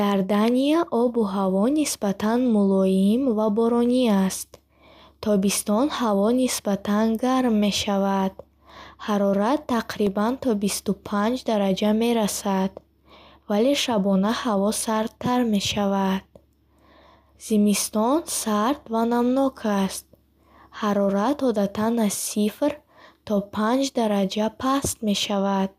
Дар Дания обу ҳаво нисбатан мулоим ва боронӣ аст. Тобистон ҳаво нисбатан гарм мешавад, ҳарорат тақрибан то бисту панҷ дараҷа мерасад, вале шабона ҳаво сардтар мешавад. Зимистон сард ва намнок аст, ҳарорат одатан аз сифр то панҷ дараҷа паст мешавад.